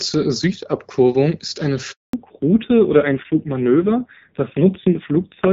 kurze Südabkurvung ist eine Flugroute oder ein Flugmanöver, das nutzen Flugzeuge,